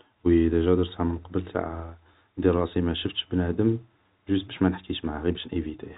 وي ديجا درتها من قبل تاع ندير راسي ماشفتش بنادم جيست باش مانحكيش معاه غي باش نئيفيتيه